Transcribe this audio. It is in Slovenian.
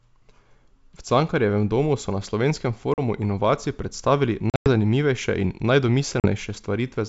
V Cankarjevem domu so na Slovenskem forumu inovacij predstavili najzanimivejše in najdomiselnejše stvaritve